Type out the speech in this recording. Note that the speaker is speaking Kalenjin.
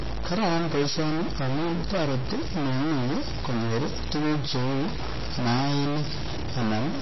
Kararn boisioni amun toreti meng'ik konyor tuguk cheu maanik anan